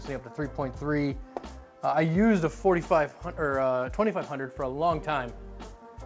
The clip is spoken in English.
boosting up to 3.3. Uh, I used a 4500 or uh, 2500 for a long time